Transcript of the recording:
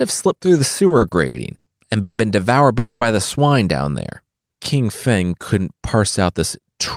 have slipped through the sewer grating and been devoured by the swine down there. King Feng couldn't parse out this